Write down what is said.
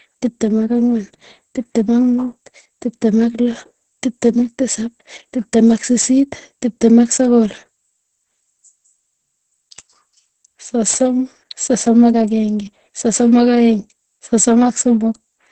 tiptem ak angwan, tipptem ak mut. tiptem ak loo, tiptem ak tisap, tiptem ak sisit, tiptem ak sokol, sosom, sosom ak ageng'e sosom ak aeng, sosom ak somok,